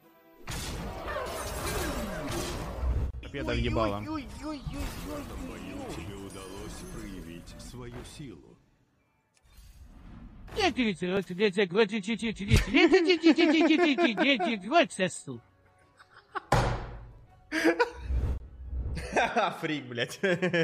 Победа въебала. Тебе удалось проявить свою силу. Фрик, блядь.